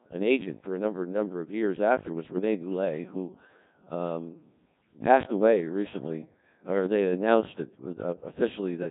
an agent for a number number of years after was Rene Goulet, who um, passed away recently, or they had announced it uh, officially that